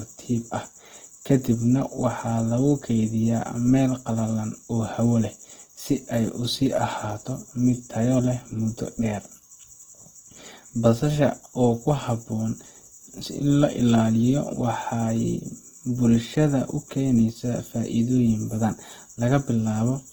tartiib ah. Kadibna waxa lagu kaydiyaa meel qalalan oo hawo leh, si ay u sii ahaato mid tayo leh muddo dheer. Basasha oo si habboon loo ilaaliyo waxay bulshada u keenaysaa faa’iidooyin badan laga bilaabo